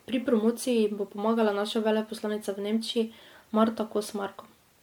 Pri promociji jim bo pomagala naša veleposlanica v Nemčiji Marta Kos Marko.